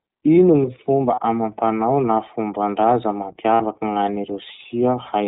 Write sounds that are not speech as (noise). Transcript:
Ino gny (noise) fomba amam-panao na fomban-draza mampiavaky gn'any Rosia